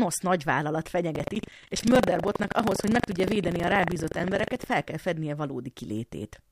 nagyvállalat fenyegeti, és Murderbotnak ahhoz, hogy meg tudja védeni a rábízott embereket, fel kell fednie valódi kilétét.